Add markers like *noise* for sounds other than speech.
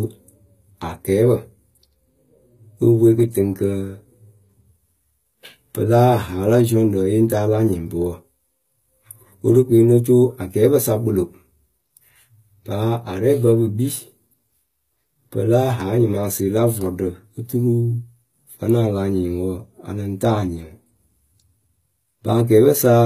akɛɛpǝ le epɨ we kɨtɨŋkǝ. pɨ láa haa lǝ ziɔrǝ yǝŋ taa la nyɩŋ pɨ wǝ. Worokoyǝ lo co akɛɛpǝ sa kpɨlo., *unintelligible* Arɛɛbǝ pɨ kpii Pɨ láa haa nyɩmaasɩɩ la vɔɔɖǝ oturu vǝ́nɨ a la nyɩŋ ŋwɨ wɔɔ, a lɨŋ taa anyɩŋ ŋwɨ.,Ŋpɨ akɛɛpǝ sa